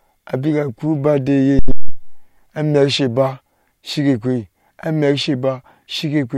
beka akpe birth day yeh nɛh amek sai ba shi gai kpe amek sai ba shi gai